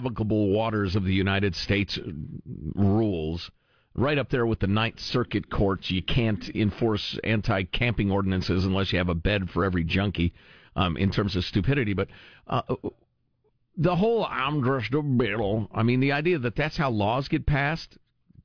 navigable waters of the United States uh, rules right up there with the Ninth Circuit courts. You can't enforce anti camping ordinances unless you have a bed for every junkie um, in terms of stupidity. But uh, the whole I'm just a bill. I mean, the idea that that's how laws get passed,